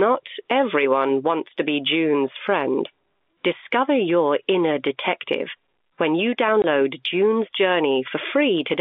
not everyone wants to be June's friend. Discover your inner detective when you download June's Journey for free